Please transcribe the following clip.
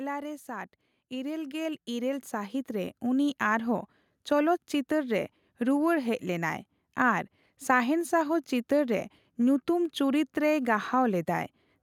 ᱥᱟᱴ ᱤᱨᱟᱹᱞᱜᱮᱞ ᱤᱨᱟᱹᱞ ᱥᱟᱹᱦᱤᱛ ᱨᱮ ᱩᱱᱤ ᱟᱨᱦᱚᱸ ᱪᱚᱞᱚᱛ ᱪᱤᱛᱟᱹᱨᱨᱮ ᱨᱩᱭᱟᱹᱲ ᱦᱮᱡ ᱞᱮᱱᱟᱭ ᱾ ᱟᱨ 'ᱥᱟᱦᱮᱱᱥᱟᱦᱚ' ᱪᱤᱛᱟᱹᱨᱨᱮ ᱧᱩᱛᱩᱢ ᱪᱩᱨᱤᱛ ᱨᱮᱭ ᱜᱟᱦᱟᱣ ᱞᱮᱫᱟᱭ,